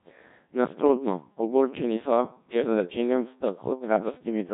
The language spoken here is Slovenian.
Nasprotno, ogorčeni so, ker začenjam s tako trapastimi